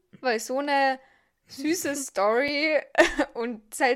weil so eine süße Story und